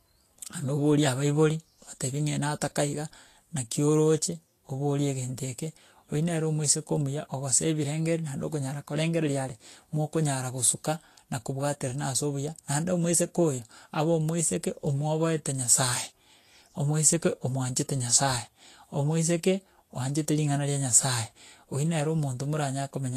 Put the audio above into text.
aende obori abaibori obatebi ng'a enataka iga, naki oroche oborie egento eke, oywo nere omiseke omuya, ogosee ebirengereri naende okonyora korengeria are, mokonyara gosuka na kobwaterana ase obuya naende omoiseke oyo abe omoiseke omwoboete nyasaye, omoiseke omwanchete nyasaye, omoiseke oanchete ring'ana ria nyasaye, oywo nere omonto moranyare komenya